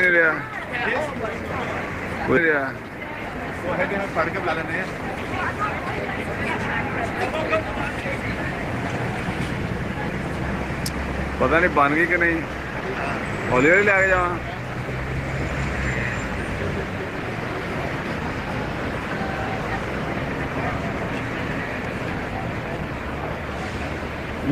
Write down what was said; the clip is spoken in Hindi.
नहीं रहा कोई रहा पढ़ के बुला लेने पता नहीं बन गई कि नहीं हाँ। हौली ਹੌਲੀ ਲੈ ਕੇ ਜਾਵਾਂ